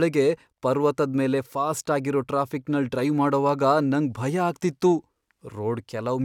ಮಳೆಗೆ ಪರ್ವತದ್ ಮೇಲೆ ಫಾಸ್ಟ್ ಆಗಿರೋ ಟ್ರಾಫಿಕ್ನಲ್ ಡ್ರೈವ್ ಮಾಡೋವಾಗ ನಂಗ್ ಭಯ ಆಗ್ತಿತ್ತು. ರೋಡ್ ಕೆಲವ್